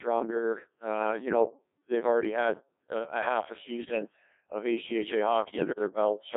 stronger. Uh, you know, they've already had a, a, half a season of ACHA hockey under their belt.